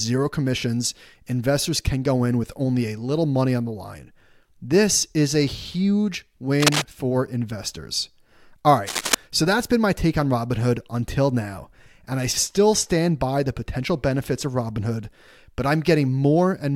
zero commissions, investors can go in with only a little money on the line. This is a huge win for investors. All right, so that's been my take on Robinhood until now. And I still stand by the potential benefits of Robinhood, but I'm getting more and